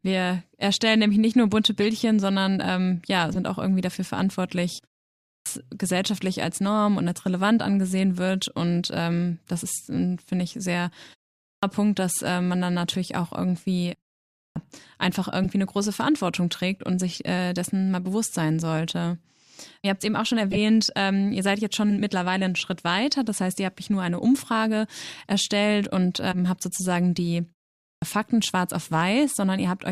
Wir erstellen nämlich nicht nur bunte Bildchen, sondern ähm, ja, sind auch irgendwie dafür verantwortlich, was gesellschaftlich als Norm und als relevant angesehen wird. Und ähm, das ist, ähm, finde ich, sehr fairer Punkt, dass äh, man dann natürlich auch irgendwie, einfach irgendwie eine große Verantwortung trägt und sich äh, dessen mal bewusst sein sollte. Ihr habt es eben auch schon erwähnt, ähm, ihr seid jetzt schon mittlerweile einen Schritt weiter. Das heißt, ihr habt nicht nur eine Umfrage erstellt und ähm, habt sozusagen die Fakten schwarz auf weiß, sondern ihr habt